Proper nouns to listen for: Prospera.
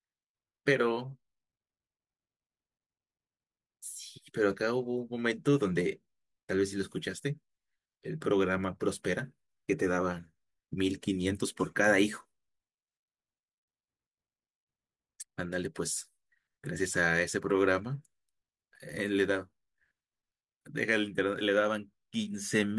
Pero, sí, pero acá hubo un momento donde, tal vez si lo escuchaste, el programa Prospera, que te daban 1500 por cada hijo. Ándale, pues, gracias a ese programa, eh, le da, deja el internet, le daban quince